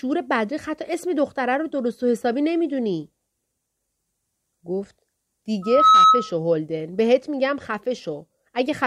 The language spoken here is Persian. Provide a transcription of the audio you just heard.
بدری خطا اسم دختره رو درست و حسابی نمیدونی گفت دیگه خفه شو هلدن بهت میگم خفه شو اگه